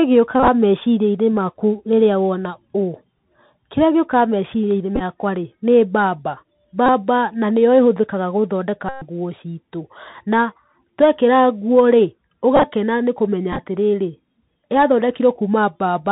gĩũkaga meciria-inĩ maku rĩrĩa wona ũũ? Kĩrĩa gĩũkaga meciria-inĩ makwa rĩĩ nĩ mbamba. Mbamba na nĩyo ĩhũthĩkaga gũthondeka nguo citũ na twekĩra nguo rĩĩ ũgakena nĩ kũmenya atĩ rĩrĩ yathondekirwo kuuma mbamba